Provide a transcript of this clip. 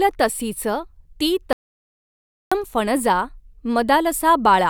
तसीच ती मध्यमफ़णजा मदालसा बाळा.